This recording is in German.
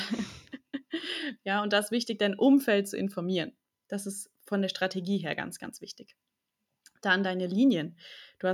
ja, und da ist wichtig, dein Umfeld zu informieren. Das ist von der Strategie her ganz, ganz wichtig. Dann deine Linien. Du